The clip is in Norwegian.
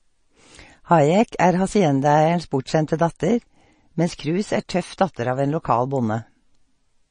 Hayek er haciendaeierens bortskjemte datter, mens Cruz er tøff datter av en lokal bonde.